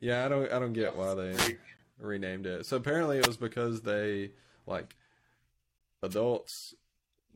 yeah, I don't I don't get why they Freak. renamed it. So apparently it was because they like adults